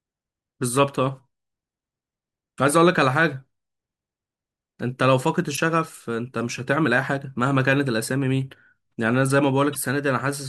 بالظبط اه عايز اقول لك على حاجه انت لو فاقد الشغف انت مش هتعمل اي حاجه مهما كانت الاسامي مين يعني انا زي ما بقول لك السنه دي انا حاسس